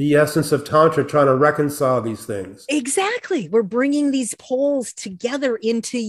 the essence of Tantra, trying to reconcile these things. Exactly. We're bringing these poles together into